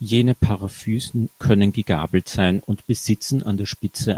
Jene Paraphysen können gegabelt sein und besitzen an der Spitze